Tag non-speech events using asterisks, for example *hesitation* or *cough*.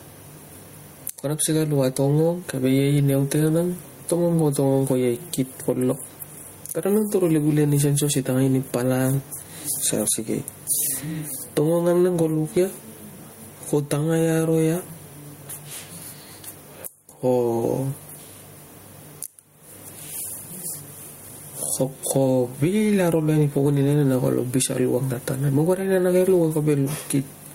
Ko nap si ka luk a tongong, keve ei inei uten ang. Tongong ko tongong ko ei kit, ko lok. Tara nang toro uli gule ni senso si tangai ni palang asang si ke. Tongong ang nang ko luk ia, ko tangai aro ia, ko *hesitation* ko vil aro luai ni pukun ina na kolo abis a lu ang tatana. Man ku arai ni kana ke lu ko lu kit.